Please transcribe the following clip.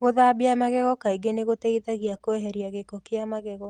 Gũthambia magego kaingĩ nĩ gũteithagia kweheria gĩko kĩa magego.